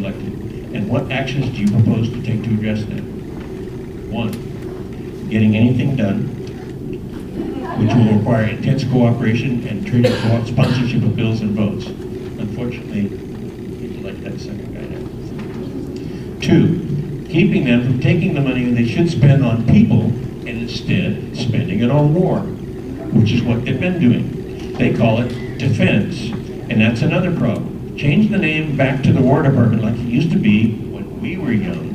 elected? And what actions do you propose to take to address them? One, getting anything done, which will require intense cooperation and trading sponsorship of bills and votes. Unfortunately, that second guy Two, keeping them from taking the money they should spend on people and instead spending it on war, which is what they've been doing. They call it defense, and that's another problem. Change the name back to the War Department like it used to be when we were young,